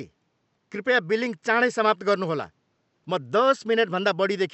कृपया बिलिङ चाँडै समाप्त गर्नुहोला! म दस मिनेटभन्दा बढीदेखि